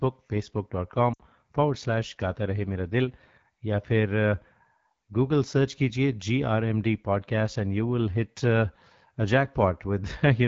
Facebook Facebook dot com forward slash Gaata रहे मेरा दिल या फिर गूगल सर्च कीजिए G R M D podcast and you will hit a jackpot with you